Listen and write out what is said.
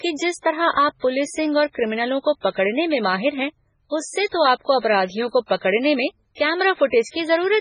कि जिस तरह आप पुलिसिंग और क्रिमिनलों को पकड़ने में माहिर हैं, उससे तो आपको अपराधियों को पकड़ने में कैमरा फ़ुटेज की ज़रूरत